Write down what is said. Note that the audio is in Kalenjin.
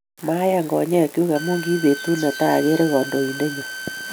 Mayan konyek chuk amu kibetut netai akere kandoindet nyo